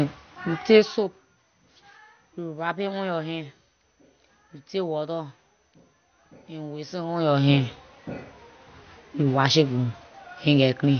you take soap, you wrap it on yor hand. You take water and waste it on yor hand, you wash it good, yor hand geh clean.